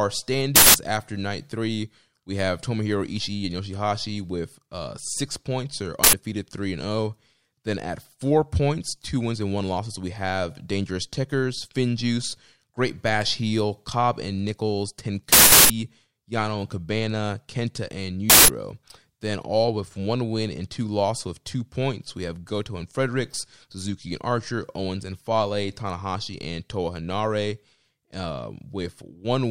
standings after night three, we have Tomohiro Ishii and Yoshihashi with uh, six points, or undefeated three and zero. Oh. Then at four points, two wins and one losses, we have Dangerous Tekkers, FinJuice, Great Bash Heel, Cobb and Nicholls, Tenkoji, Yano and Cabana, Kenta and Yujiro. Then all with one win and two losses with two points. We have Goto and Fredericks, Suzuki and Archer, Owens and Fale, Tanahashi and Toa Henare. Uh, with one